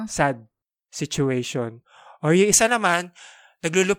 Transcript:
sad situation. Or yung isa naman, naglulupasay